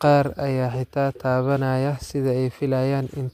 Qaar ayaa xitaa taabanaya sida ay filayaan in